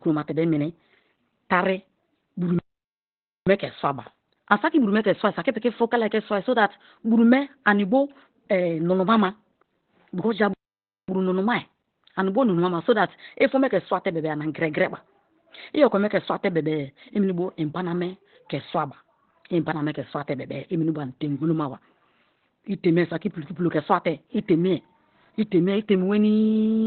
kuro mate-e imeni tari buru me ke swaba, ani saki i buru me ke sawai saki i piki fun kalai ke swai so that buru me ani bo mimim ama because ja bu̠ru̠ numumai ani bo nunu ma so tha i fun me ke swate ani gre-gre ba i o̠ko̠me ke swat e bebe-e i meni bo inbana me ke swaba, i inbana me ke swate-be-e i meni bo ani temi gbo̠lōmaba. I temi saki i pulo ke swate i temie, i temie, i̠ te̠mi̠ wenu̠